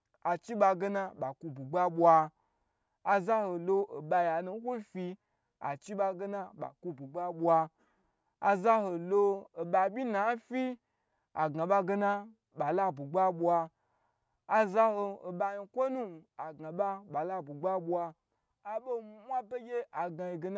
a chi ɓage na, ɓa kwu bwugba ɓwa, a za ho lo oɓa ya nu kwu fyi, a chi ɓa gena, ɓa kwu bwugba ɓwa, a lo oɓa ɓyi nu na fyi, a gna ɓa ge na, ɓa la bwu gba ɓwa, azaho oɓa nyi kwo nu, a gna ɓa, ɓa la bwugba ɓwa, a ɓo n mwa begye, ai gna yi gena,